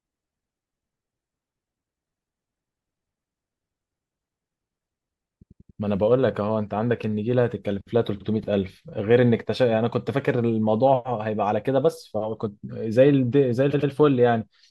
ما انا بقول لك اهو انت عندك النجيله هتتكلف لها 300000 غير انك تش... يعني انا كنت فاكر الموضوع هيبقى على كده بس فكنت زي ال... زي الفل يعني